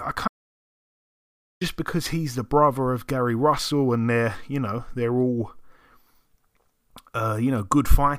I kind just because he's the brother of Gary Russell and they're, you know, they're all uh, you know, good